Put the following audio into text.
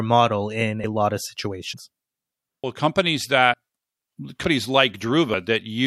model in a lot of situations. Well, companies that companies like Druva that